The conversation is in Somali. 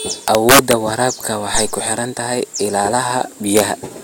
Awoodda waraabka waxay ku xiran tahay ilaha biyaha.